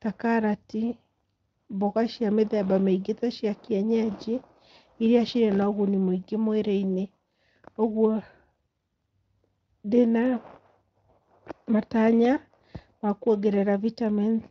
ta karati, mboga cia mĩthemba mĩingĩ ta kĩenyeji iria cĩrĩ na ũgũni mũingĩ mwĩrĩ-inĩ, ũgũo, ndĩna matanya ma kuongerera vitamin